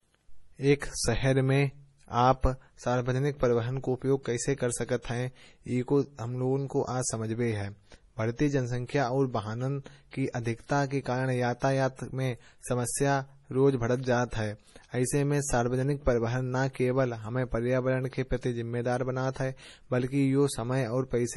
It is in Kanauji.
एक शहर में आप सार्वजनिक परिवहन का उपयोग कैसे कर सकते हैं। इको हम लोगों को आज समझ में है। भारतीय जनसंख्या और वाहन की अधिकता के कारण यातायात में समस्या रोज़ बढ़त जात है। ऐसे में सार्वजनिक परिवहन ना केवल हमें पर्यावरण के प्रति जिम्मेदार बनात है। बल्कि यो समय और पैसे